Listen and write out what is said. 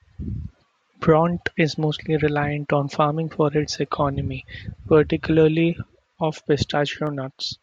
Bronte is mostly reliant on farming for its economy, particularly of pistachio nuts.